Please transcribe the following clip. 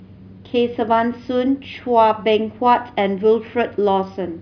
Kesavan Soon Chua Beng Huat and Wilfed Lawson